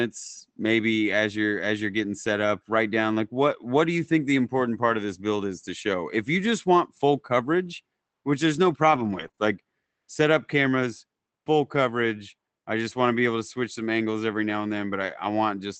minutes maybe as you're as you're getting set up, write down like what what do you think the important part of this build is to show? If you just want full coverage, which there's no problem with, like set up cameras, full coverage. I just want to be able to switch some angles every now and then, but I, I want just